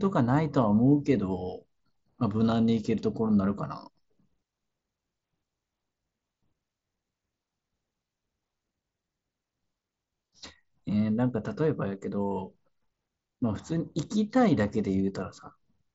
とかないとは思うけど、まあ、無難に行けるところになるかな。えーなんか例えばやけど、まあ、普通に行きたいだけで言うたらさ、